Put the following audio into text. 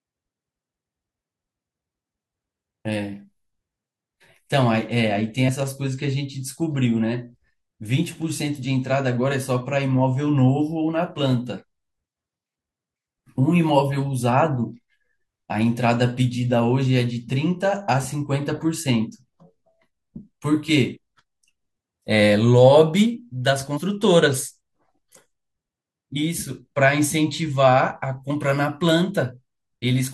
É. Então, aí, é, aí tem essas coisas que a gente descobriu, né? vinte por cento de entrada agora é só para imóvel novo ou na planta. Um imóvel usado, a entrada pedida hoje é de 30 a 50%. Por cento. Por quê? É lobby das construtoras. Isso, para incentivar a compra na planta. Eles